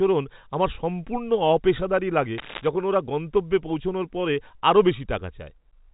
আচরণ আমার সম্পূর্ণ অপেশাদারী লাগে যখন ওরা গন্তব্যে পৌঁছানোর পরে আরও বেশি টাকা চায়!